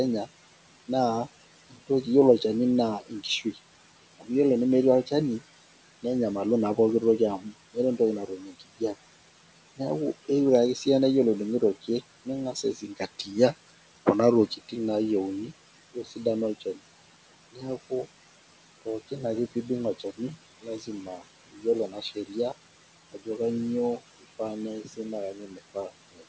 kenya. naa entoki. iyiolo olchani naa enkishui. iyiolo enemetii olchani, nenyamalu naa pooki toki amu meeta entoki natum enkijiape. neeku eyieu naa ore idung'ito irkeek ningas aisingatia, kuna tokitin naayieuni wesidano olchani. neeku, pookinake pee idung' olchani lasima peyiolo naa sheria. ajo kainyioo ifaa neesi naa kainyioo mifaa neesi.